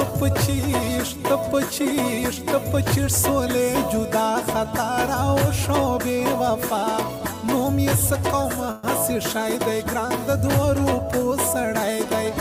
تپچیش تپچیر سوله جدا خطا را او شو بی وفا نوم یې سکوم هسې شای دی ګران د دوه روپو سړی دی